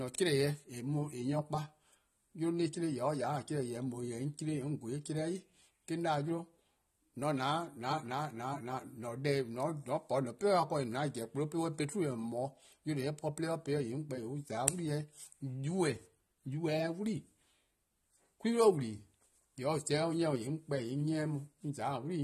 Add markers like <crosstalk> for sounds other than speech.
:chlee-deh :eh <hesitation> nyor kpa, 'yle 'on 'ye-eh chle, 'de or mu or :ya 'de or-a'a: chlee-deh, 'de 'on chle-eh eh :gweh 'i, 'de 'on 'da 'yle :on 'ye 'o an-a' <hesitation> deh :an po-a 'o :an pepa ken :eh no-a an-a' :ji-eh: kplo 'de an po-eh truh :eh :mor 'o 'yle :on 'ye 'o po, 'de or po-eh 'o, 'de on kpa-eh, :yee' on :za 'o 'wlii 'weh, us-a 'wlii, 'kwi 'bli :wlii, 'de on :za 'o on 'nyi 'on, :yee' 'on kpa-eh :yee' 'on 'nyi-uh on, 'on :za 'o or-a'a: 'wlii